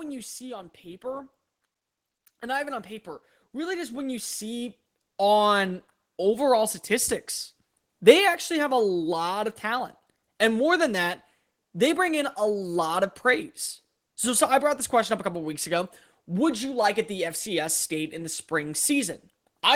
when you see on paper, and not even on paper, really just when you see on overall statistics. They actually have a lot of talent. And more than that, they bring in a lot of praise. So, so I brought this question up a couple weeks ago. Would you like it the FCS state in the spring season? I